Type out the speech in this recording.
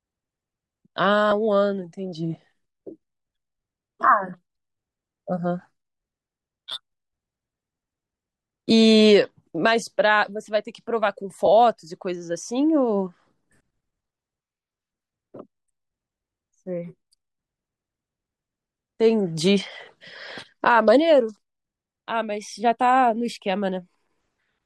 Ah, um ano, entendi. Ah, Aham. E, mas pra, você vai ter que provar com fotos e coisas assim, ou... sei. Entendi. Ah, maneiro. Ah, mas já tá no esquema, né?